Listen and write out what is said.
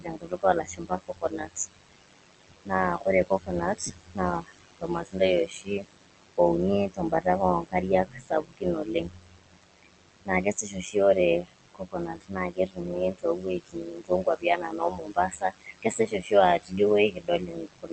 tenkutuk olashumba ''coconut'', Naa ore coconut naa ormatundai oshi ouni tembata o nkariak sapukin oleng'. Naa kesish oshi ore coconut naake etumi to wuoitin naijo noo Mombasa, kesish o aa tidie wuei kidol kuna.